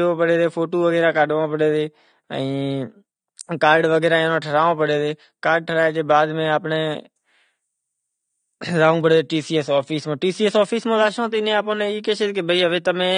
سے فوٹو وغیرہ کاڈھنڑو پڑے سے ائیں کارڈ وغیرہ ٹھوراْنڑو پڑے سے پست ٹی سی یس آفیس میں زاشاں تو پوسشیں کہ بھائی